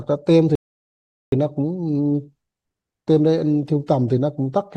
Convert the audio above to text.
ra tem thì nó cũng tem đây anh sưu tầm thì nó cũng tất